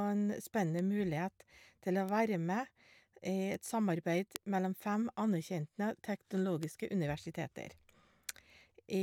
en spennende mulighet til å være med i et samarbeid mellom fem anerkjente teknologiske universiteter i